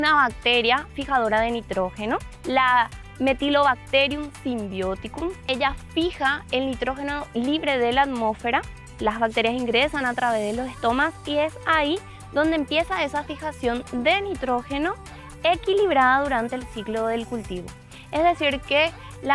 una bacteria fijadora de nitrógeno, la Metilobacterium symbioticum. Ella fija el nitrógeno libre de la atmósfera, las bacterias ingresan a través de los estomas y es ahí donde empieza esa fijación de nitrógeno equilibrada durante el ciclo del cultivo. Es decir, que la